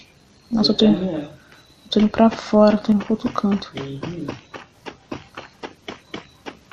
Nossa, eu tô. Tô indo pra fora, tô indo pro outro canto.